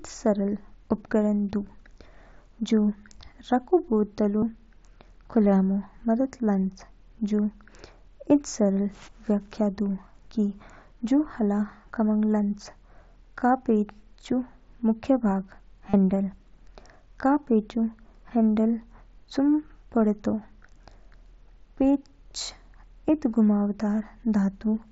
सरल उपकरण दू जू राकू बोतल खोल्यामो मदद लान्च। जू इद सरल व्याख्या दू कि जू हाला कामंग लान्च। कागपेचऊ मुख्य भाग। हैंडल, कागपेचऊ हैंडल चूम पड़े तो। पेच इद घुमावदार धातुऊ